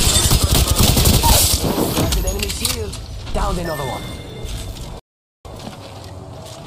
Cracked enemy shield. Downed another one.